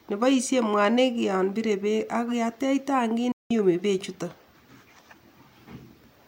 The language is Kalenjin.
nepoishen mwaniik yon pirei beek ak kiatech tankit neuwei beechuto.